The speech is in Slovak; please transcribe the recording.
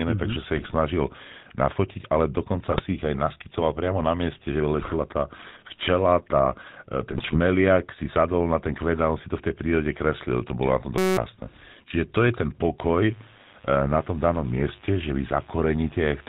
mm-hmm. takže sa ich snažil nafotiť, ale dokonca si ich aj naskicoval priamo na mieste, že letela tá včela, tá, e, ten čmeliak si sadol na ten kvet a on si to v tej prírode kreslil. To bolo na tomto krásne. Čiže to je ten pokoj, E, na tom danom mieste, že vy zakoreníte, ak